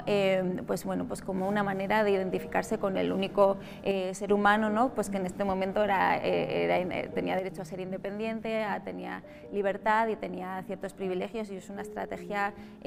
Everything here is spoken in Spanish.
eh, pues bueno, pues como una manera de identificarse con el único eh, ser humano pues que en este momento tenía derecho a ser independiente, tenía libertad y tenía ciertos privilegios y es una estrategia